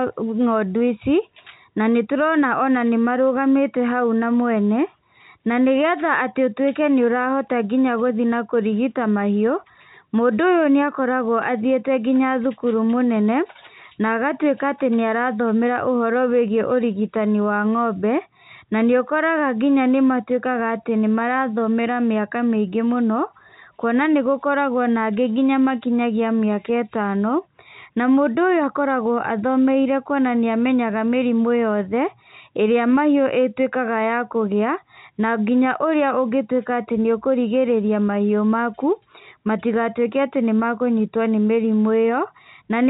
ng'ondu ici, na nĩ tũrona atĩ nĩ marũgamĩte hau na mwene. Na nĩgetha atĩ ũtuĩke atĩ nĩ ũrahota nginya gũthi na kũrigita mahiũ, mũndũ ũyũ nĩ akoragwo athiĩte nginya thukuru mũnene na agatuĩka atĩ nĩ arathomera ũhoro wĩgiĩ ũrigitani wa ng'ombe, na nĩ ũkoraga nginya nĩ matuĩkaga atĩ nĩ marathomera mĩaka mĩingĩ mũno, kuona nĩ gũkoragwo na angĩ nginya makinyagia mĩaka ĩtano. Na mũndũ ũyũ akoragwo athomeire kuona nĩ amenyaga mĩrimũ yothe, ĩrĩa mahiũ ĩtuĩkaga ya kũgĩa, na nginya ũrĩa ũngĩtuĩka atĩ nĩ ũkũrigĩrĩria mahiũ maku matigatuĩke atĩ nĩ makũnyitwo nĩ mĩrimũ ĩyo. Na